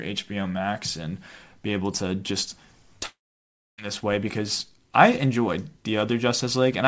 HBO Max and be able to just this way because I enjoyed the other Justice League, and